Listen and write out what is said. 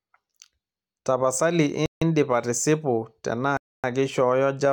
tapasali indip atisipu tenaa keishooyo